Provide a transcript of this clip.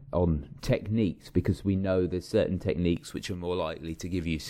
on techniques because we know there's certain techniques which are more likely to give you